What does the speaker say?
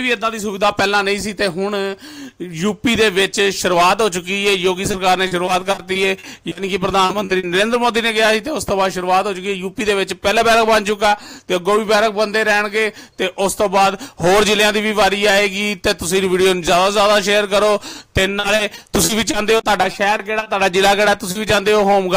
ਵੀ ਇਦਾਂ ਦੀ ਸੁਵਿਧਾ ਪਹਿਲਾਂ ਨਹੀਂ ਸੀ ਤੇ ਹੁਣ यूपी ਦੇ ਵਿੱਚ ਸ਼ੁਰੂਆਤ ਹੋ ਚੁੱਕੀ ਹੈ ਯੋਗੀ ਸਰਕਾਰ ਨੇ ਸ਼ੁਰੂਆਤ ਕਰਤੀ ਹੈ ਯਾਨੀ ਕਿ ਪ੍ਰਧਾਨ ਮੰਤਰੀ ਨਰਿੰਦਰ ਮੋਦੀ ਨੇ ਕਿਹਾ ਸੀ ਤੇ ਉਸ ਤੋਂ ਬਾਅਦ ਸ਼ੁਰੂਆਤ ਹੋ ਚੁੱਕੀ ਹੈ ਯੂਪੀ ਦੇ ਵਿੱਚ ਪਹਿਲਾ ਬੈਰਕ ਬਣ ਚੁੱਕਾ ਤੇ ਅੱਗੋਂ ਵੀ ਬੈਰਕ ਬੰਦੇ ਰਹਿਣਗੇ ਤੇ ਉਸ ਤੋਂ ਬਾਅਦ ਹੋਰ ਜ਼ਿਲ੍ਹਿਆਂ ਦੀ ਵੀ ਵਾਰੀ ਆਏਗੀ ਤੇ ਤੁਸੀਂ ਵੀਡੀਓ ਨੂੰ ਜ਼ਿਆਦਾ ਜ਼ਿਆਦਾ ਸ਼ੇਅਰ ਕਰੋ ਤੇ ਨਾਲੇ ਤੁਸੀਂ ਵੀ ਚਾਹੁੰਦੇ ਹੋ ਤੁਹਾਡਾ ਸ਼ਹਿਰ ਕਿਹੜਾ ਤੁਹਾਡਾ ਜ਼ਿਲ੍ਹਾ ਕਿਹੜਾ ਤੁਸੀਂ ਵੀ ਚਾਹੁੰਦੇ ਹੋ ਹੋਮਗਾਰਡ